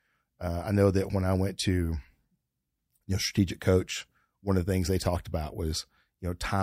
Uh, I know that when I went to, you know, strategic coach, one of the things they talked about was, you know, time